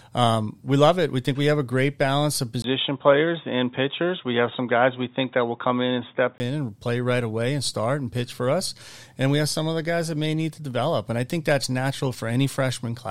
um, we love it. We think we have a great balance of position players and pitchers. We have some guys we think that will come in and step in and play right away and start and pitch for us. And we have some of the guys that may need to develop. And I think that's natural for any freshman